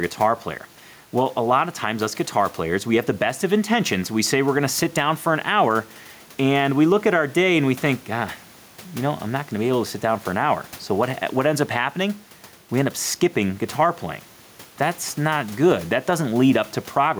guitar player. Well, a lot of times, us guitar players, we have the best of intentions. We say we're going to sit down for an hour, and we look at our day and we think, ah, you know, I'm not going to be able to sit down for an hour. So, what, what ends up happening? We end up skipping guitar playing. That's not good. That doesn't lead up to progress.